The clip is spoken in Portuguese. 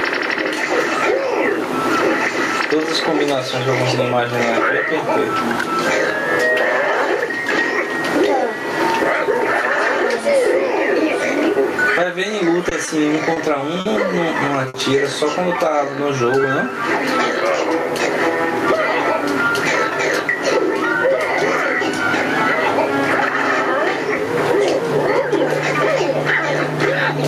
Todas as combinações que eu consigo imaginar aqui é perfeito. Vai ver em luta assim, um contra um, não, não atira, só quando tá no jogo, né?